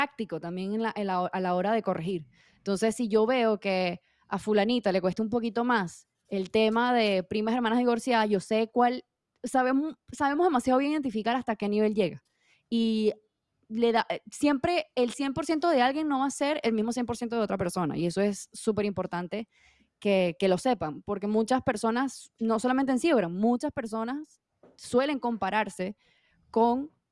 práctico también a la hora de corregir. Entonces, si yo veo que a fulanita le cuesta un poquito más el tema de primas hermanas divorciadas, yo sé cuál, sabemos, sabemos demasiado bien identificar hasta qué nivel llega. Y le da, eh, siempre el 100% de alguien no va a ser el mismo 100% de otra persona. Y eso es súper importante que, lo sepan, porque muchas personas, no solamente en Cibra, muchas personas suelen compararse con